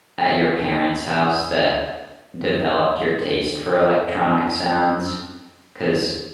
at your parents' house that developed your taste for electronic sounds? Because